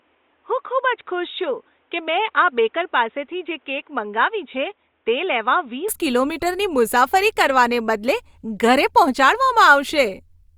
હું ખૂબ જ ખુશ છું કે મેં આ બેકર પાસેથી જે કેક મંગાવી છે, તે લેવા વીસ કિલોમીટરની મુસાફરી કરવાને બદલે ઘરે પહોંચાડવામાં આવશે.